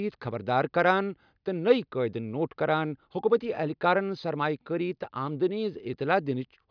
خبردار کران، تہِ نئے قٲیدٕ نوٹ کران حکوٗمتی اہلکارَن سرمایہ کٲری تہٕ آمدٕنی ہٕنٛز اطلاع دِنٕچ